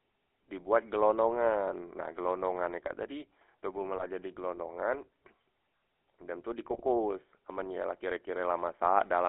dibuat gelonongan, nah gelonongan e kak tadi toboh men la jadi gelonongan dem tu dikokos, amen ye la kire- kire la masak, dalemnye